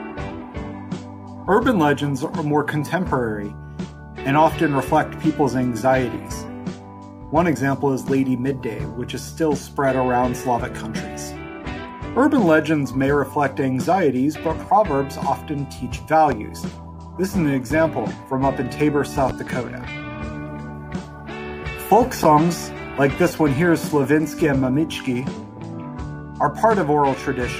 Urban legends are more contemporary and often reflect people's anxieties. One example is Lady Midday, which is still spread around Slavic countries. Urban legends may reflect anxieties, but proverbs often teach values. This is an example from up in Tabor, South Dakota. Folk songs, like this one here, Slavinsky and Mamichki, are part of oral